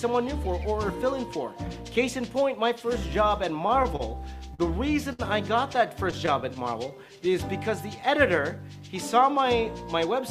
someone new for, or a fill-in for. Case in point, my first job at Marvel, the reason I got that first job at Marvel is because the editor, he saw my, my